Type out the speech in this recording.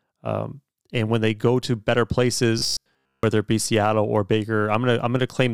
Um, and when they go to better places, whether it be Seattle or Baker, I'm gonna I'm gonna claim